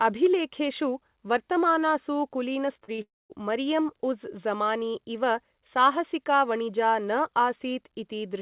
अभिलेखेषु वर्तमानासु कुलीनस्त्रीषु मरियम् उज़् ज़मानी इव साहसिका वणिजा न आसीत् इति दृश्यते।